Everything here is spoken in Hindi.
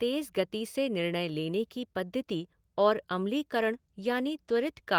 तेज गति से निर्णय लेने कि पद्धति और अमलीकरण यानि त्वरीत